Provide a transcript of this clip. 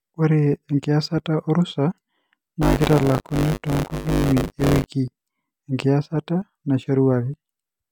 ore enkiyasata olrusa na kitalakuni tongolongi owiki engiyasata naishoruaki.